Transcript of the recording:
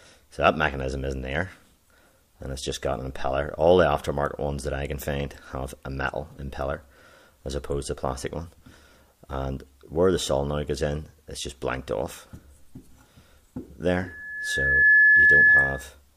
So that mechanism isn't there, and it's just got an impeller. All the aftermarket ones that I can find have a metal impeller as opposed to plastic one and where the solenoid goes in it's just blanked off there so you don't have